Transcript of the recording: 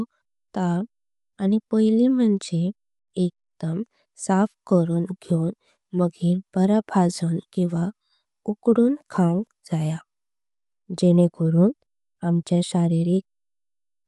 ता आनी पयली म्हंजे एकदम। साफ करून घेऊन मागेर बरा भजून किव्हा उकडून खाऊंक। जाय जेवेकारू आमच्य